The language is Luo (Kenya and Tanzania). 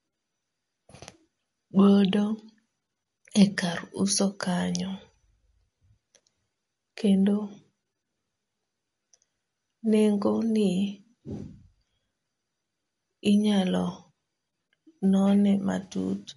e kar uso kanyo kendo nengoni inyalo none matut